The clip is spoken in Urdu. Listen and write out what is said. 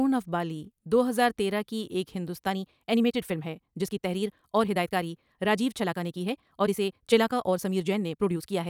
تھرون آف بالی دو ہزار تیرہ کی ایک ہندوستانی اینی میٹڈ فلم ہے جس کی تحریر اور ہدایت کاری راجیو چھلاکا نے کی ہے اور اسے چیلاکا اور سمیر جین نے پروڈیوس کیا ہے۔